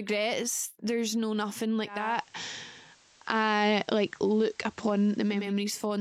regrets, there's no nothing like that. I like look upon the memories